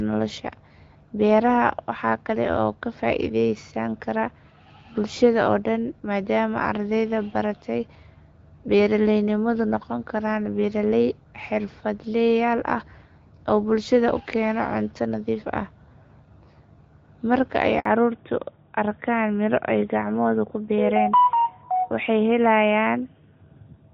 nolosha. Beeraha waxaa kale oo ka faa’iidaysan kara bulshada oo dhan maadaama ardayda baratay beeraleynimadu noqon karaan beeraley xirfadleyaal ah oo bulshada u keena cunto nadiif ah. Marka ay caruurtu arkaan miro ay gacmahoodu ku beereen, waxay helayaan